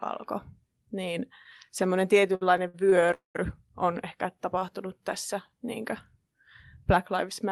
alkoi. Niin semmoinen tietynlainen vyöry on ehkä tapahtunut tässä niin Black Lives